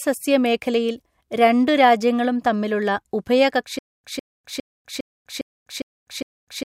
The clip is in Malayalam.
മേഖലയില്‍ രണ്ടു രാജ്യങ്ങളും തമ്മിലുള്ള ഉഭയകക്ഷി